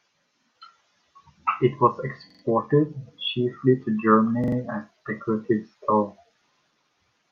It was exported chiefly to Germany as decorative stone.